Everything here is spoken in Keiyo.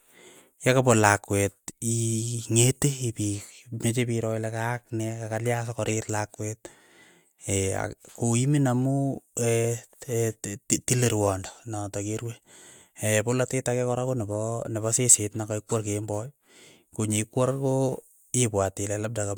yakopol lakwet iing'ete ipi menye piro kaak ne kakalya sikorir lakwet ak koimin amu ti- ti- tile rwondo notok kerue, polatet akekora ko nepo nepo seseet nakaikwar kemboi, konyeikwar ko ipwat ile labda